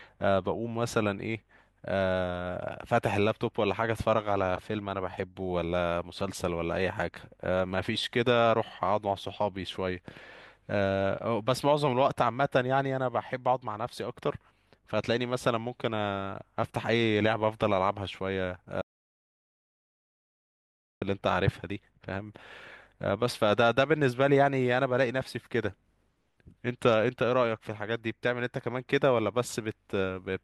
أه بقوم مثلا ايه أه فاتح اللابتوب ولا حاجة اتفرج على فيلم انا بحبه ولا مسلسل ولا اي حاجة أه ما فيش كده اروح اقعد مع صحابي شوية أه أو- بس معظم الوقت عامة يعني انا بحب اقعد مع نفسي اكتر فهتلاقيني مثلا ممكن آه، افتح اي لعبة افضل العبها شوية اللي انت عارفها دي فاهم أه بس فده ده بالنسبة لي يعني انا بلاقي نفسي في كده انت انت ايه رأيك في الحاجات دي بتعمل انت كمان كده ولا بس بت بتنزل